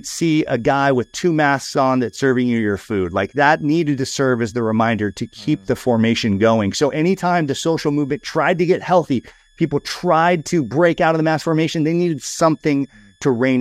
see a guy with two masks on that's serving you your food like that needed to serve as the reminder to keep mm-hmm. the formation going so anytime the social movement tried to get healthy people tried to break out of the mass formation they needed something mm. to rein